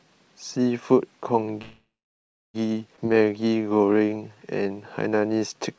Seafood Congee Maggi Goreng and Hainanese